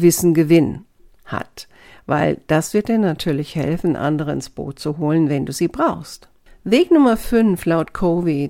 gewissen Gewinn hat, weil das wird dir natürlich helfen, andere ins Boot zu holen, wenn du sie brauchst. Weg Nummer 5 laut Covey